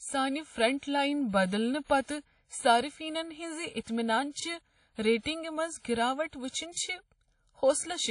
سٲنہِ front line بدلنہٕ پتہٕ صارفینن ہنٛزِ اطمینان چہِ ریٹنگہِ منٛز گراوٹ وٕچھنۍ چھ حوصلہ